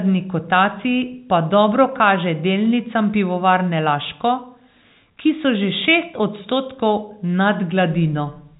kotaciji pa dobro kaže delnicam Pivovarne Laško, ki so že šest odstotkov nad gladino.